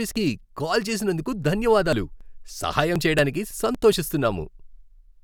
సర్వీస్కి కాల్ చేసినందుకు ధన్యవాదాలు. సహాయం చేయడానికి సంతోషిస్తున్నాము.